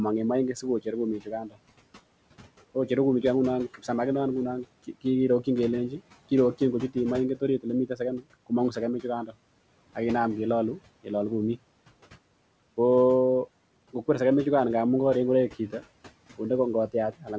komong en moinget sikocher kumik chugan kocheru kumik chugan kipsamakit noon kirokchin kochut mainget oret ole miten segemik komong'u segemik chugan aginam kelol kumikko ngokuer segemik chugan ndamuun korek ingoraik chito ngonde ko ngotiat anan